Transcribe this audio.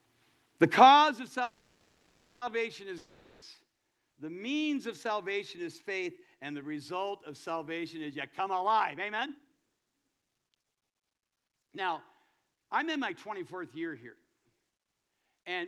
The cause of salvation is The means of salvation is faith, and the result of salvation is you come alive. Amen? Now, I'm in my 24th year here. And